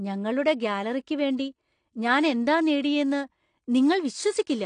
ഞങ്ങളുടെ ഗാലറിക്കു വേണ്ടി ഞാനെന്താ നേടിയേന്നു നിങ്ങൾ വിശ്വസിക്കില്ല!